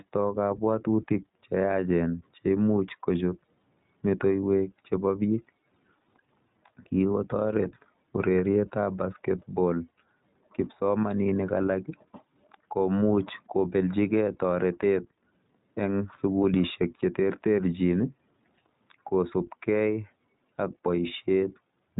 kabwatutik cheyaachen cheimuch kochut metowek chebo biik. Kikotoret urerietab bascketball kipsomaninik komuch kobeljigei toretet eng sukulishek cheterterchin kosubkei ak boisiet